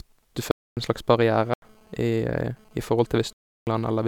du føler en slags barriere i i forhold til hvis England, eller